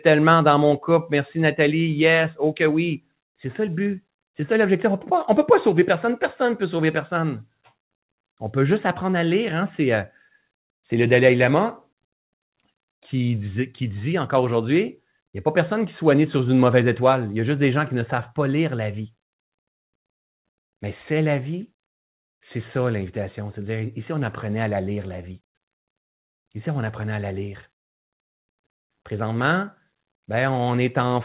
tellement dans mon couple. Merci, Nathalie. Yes, ok, oh, oui. C'est ça le but. C'est ça l'objectif. On ne peut pas sauver personne. Personne ne peut sauver personne. On peut juste apprendre à lire. Hein? C'est euh, c'est le Dalai Lama qui dit, encore aujourd'hui il n'y a pas personne qui soit né sur une mauvaise étoile. Il y a juste des gens qui ne savent pas lire la vie. Mais c'est la vie. C'est ça l'invitation. C'est-à-dire, ici, on apprenait à la lire, la vie. Ici, on apprenait à la lire. Présentement, ben, on est en